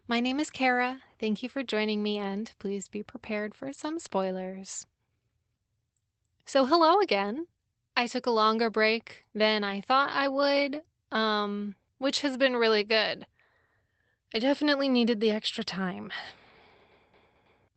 My name is Kara. Thank you for joining me, and please be prepared for some spoilers. So, hello again. I took a longer break than I thought I would, um, which has been really good. I definitely needed the extra time.